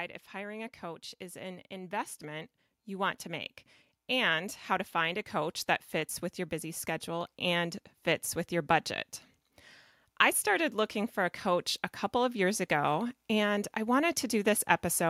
if hiring a coach is an investment you want to make, and how to find a coach that fits with your busy schedule and fits with your budget. I started looking for a coach a couple of years ago, and I wanted to do this episode